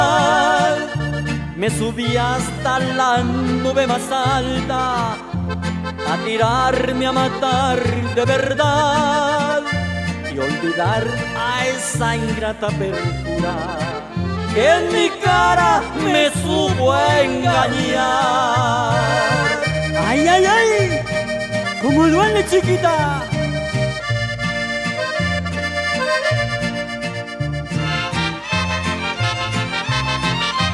Me subí hasta la nube más alta a tirarme a matar de verdad y olvidar a esa ingrata apertura que en mi cara me supo engañar. ¡Ay, ay, ay! ay como duele chiquita!